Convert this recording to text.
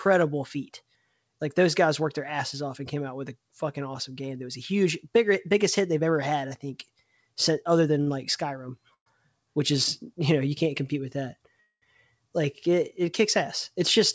incredible feat. Like those guys worked their asses off and came out with a fucking awesome game. That was a huge, bigger, biggest hit they've ever had. I think, other than like Skyrim, which is you know you can't compete with that. Like it, it kicks ass. It's just